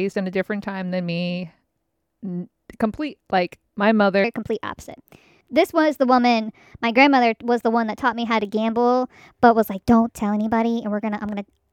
in a different time than me. N- complete like my mother complete opposite this was the woman my grandmother was the one that taught me how to gamble but was like don't tell anybody and we're gonna i'm gonna